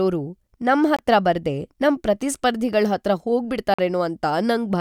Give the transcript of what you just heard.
ಬರೋರು ನಮ್ ಹತ್ರ ಬರ್ದೇ ನಮ್ ಪ್ರತಿಸ್ಪರ್ಧಿಗಳ್ ಹತ್ರ ಹೋಗ್ಬಿಡ್ತಾರೇನೋ ಅಂತ ನಂಗ್